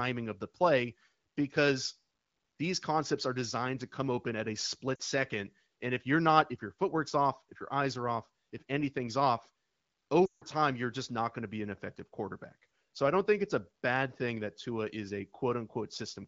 timing of the play because these concepts are designed to come open at a split second. And if you're not, if your footwork's off, if your eyes are off, if anything's off, over time, you're just not going to be an effective quarterback. So I don't think it's a bad thing that Tua is a quote unquote system